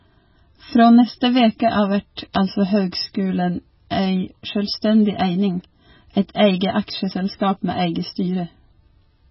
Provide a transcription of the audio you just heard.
Frå neste veke av vert altså høgskulen ei sjølvstendig eining, eit eige aksjeselskap med eige styre.